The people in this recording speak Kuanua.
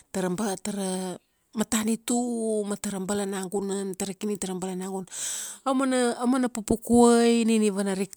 tara bar, tara matanitu ma tara balanagunan, tara kini tara balanagunan. Aumana, aumana pupukuai nina i vana